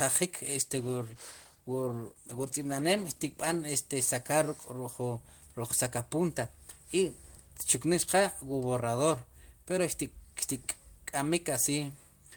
xtqajik wu xtz'ib'la'neem xtik b'an sakar wu ruk'jun zacapunta i tchuknik chqe wu rb'orrador pero xtik k'amb'ik asi,